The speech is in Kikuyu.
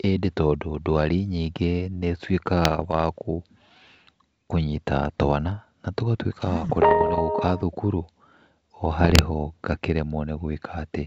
Ĩndĩ tondũ ndwari nyingĩ nĩ ĩtuĩkaga cia kũnyita twana, na tũkaremwo nĩ gũka thukuru, oharĩho ngaremwo nĩ gũĩkatĩ.